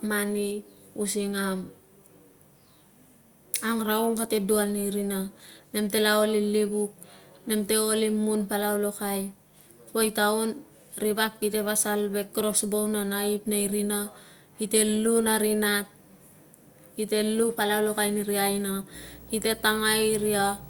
man using a angraung kate duk luai nei rin nem tela ol i inuk nemte ol i mun palu lokai poitaun rivap kite pasal ve kroslau na naip nei rina kite lu n ri nt kite lu lokai palau ni ri aina kite tangai iria.